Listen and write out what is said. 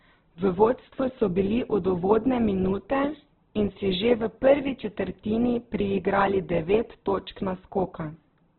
V vodstvu so bili od uvodne minute in si že v prvi četrtini priigrali devet točk naskoka.